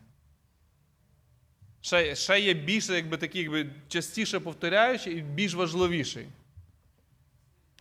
Ще ще є більше, якби такі, якби частіше повторяючий і більш важливіший.